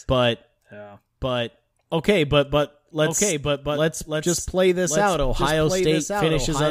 Yeah. But okay, but but let's let's just play this out. Ohio